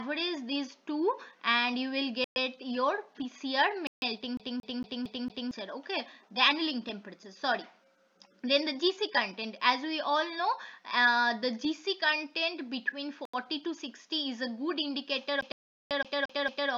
average these two and you will get your PCR melting temperature. Okay, the annealing temperature. Sorry then the GC content as we all know uh, the GC content between 40 to 60 is a good indicator of